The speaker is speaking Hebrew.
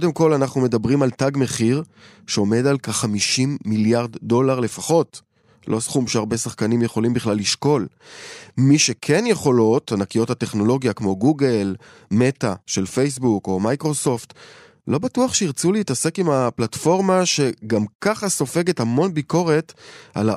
כל, אנחנו מדברים על תג מחיר שעומד על כ-50 מיליארד דולר לפחות. לא סכום שהרבה שחקנים יכולים בכלל לשקול. מי שכן יכולות, ענקיות הטכנולוגיה כמו גוגל, מטא של פייסבוק או מייקרוסופט, לא בטוח שירצו להתעסק עם הפלטפורמה שגם ככה סופגת המון ביקורת על ה...